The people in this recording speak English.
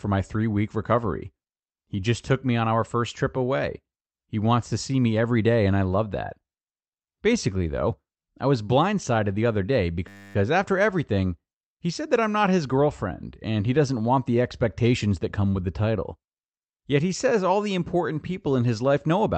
for my three week recovery. He just took me on our first trip away. He wants to see me every day, and I love that. Basically, though, I was blindsided the other day because after everything, he said that I'm not his girlfriend, and he doesn't want the expectations that come with the title. Yet he says all the important people in his life know about